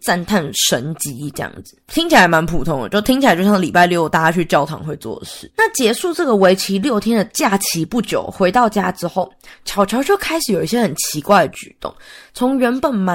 赞叹神迹这样子，听起来蛮普通的，就听起来就像礼拜六大家去教堂会做的事。那结束这个为期六天的假期不久，回到家之后，巧巧就开始有一些很奇怪的举动，从原本满